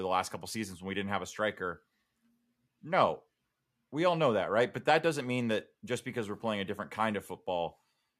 the last couple seasons when we didn't have a striker. No, we all know that, right? But that doesn't mean that just because we're playing a different kind of football